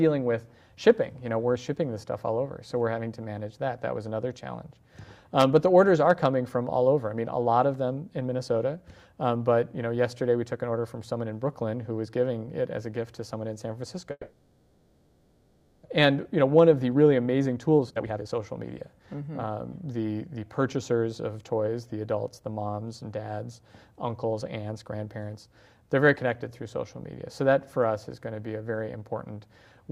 dealing with shipping, you know, we're shipping this stuff all over. So we're having to manage that. That was another challenge. Um, but the orders are coming from all over. I mean, a lot of them in Minnesota. Um, but you know, yesterday we took an order from someone in Brooklyn who was giving it as a gift to someone in San Francisco. And you know, one of the really amazing tools that we have is social media. Mm-hmm. Um, the the purchasers of toys, the adults, the moms and dads, uncles, aunts, grandparents, they're very connected through social media. So that for us is going to be a very important